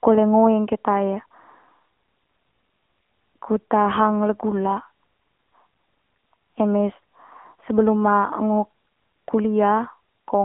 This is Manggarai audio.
kole ngoeng keta kut hang le gula. Eme se- sebelum ngo kulia ko